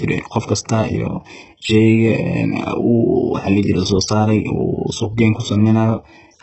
u wax usosare